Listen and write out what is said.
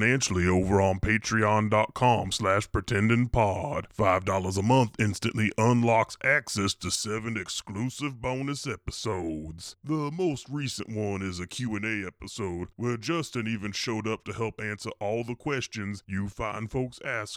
financially over on patreon.com slash pretendingpod. $5 a month instantly unlocks access to seven exclusive bonus episodes. The most recent one is a Q&A episode episode where Justin even showed up to help answer all the questions you fine folks asked